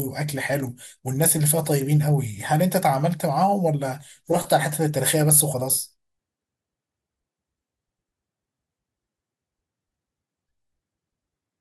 واكل حلو والناس اللي فيها طيبين قوي هل انت تعاملت معاهم ولا رحت على الحته التاريخيه بس وخلاص